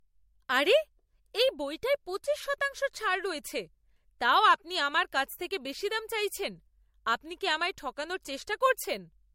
আরে! এই বইটায় পঁচিশ শতাংশ ছাড় রয়েছে, তাও আপনি আমার কাছ থেকে বেশি দাম চাইছেন। আপনি কি আমায় ঠকানোর চেষ্টা করছেন?